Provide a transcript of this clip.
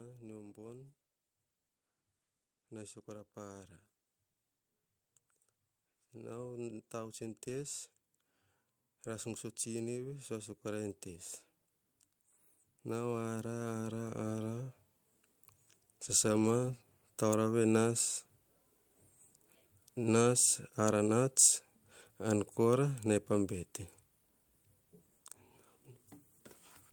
nai sakor pa ara. Nao tavuts en tes, ras gusa o tsinivvi sua sakorai en tes. Nao ara-ara-ara sasama tauravi nas, aran ats, an kora nave pa bete.